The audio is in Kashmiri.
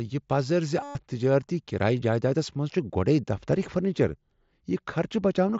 یہ پزر زِ اتھ تجٲرتی کرایہ جایدادس منٛز چُھ گۄڈٕ ے دفترٗک فرنیچر، یہِ خرچہِ بچانُك